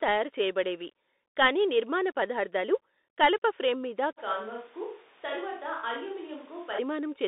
తయారు చేయబడేవి, కానీ నిర్మాణ పదార్థాలు కలప ఫ్రేమ్ మీద కాన్వాస్కు, తరువాత అల్యూమినియంకు పరిణామం